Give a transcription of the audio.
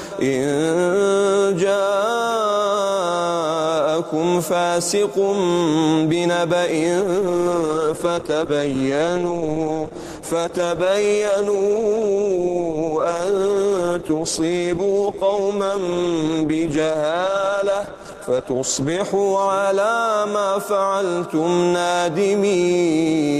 إن جاءكم فاسق بنبأ فتبينوا فتبينوا تصيبوا قوما بجهالة فتصبحوا على ما فعلتم نادمين